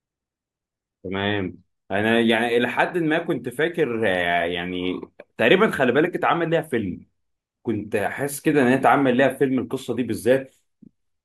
تمام انا يعني الى حد ما كنت فاكر آه، يعني تقريبا خلي بالك اتعمل ليها فيلم كنت حاسس كده ان هي اتعمل ليها فيلم القصة دي بالذات